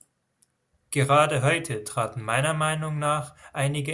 Gerade heute traten meiner Meinung nach einige